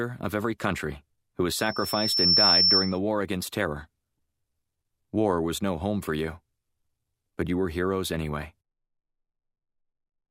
of every country who was sacrificed and died during the war against terror, war was no home for you, but you were heroes anyway.